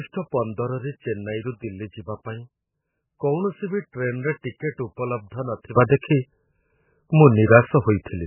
୧୫ରେ ଚେନ୍ନାଇରୁ ଦିଲ୍ଲୀ ଯିବା ପାଇଁ କୌଣସି ବି ଟ୍ରେନରେ ଟିକେଟ୍‌ ଉପଲବ୍ଧ ନଥିବା ଦେଖି ମୁଁ ନିରାଶ ହୋଇଥିଲି।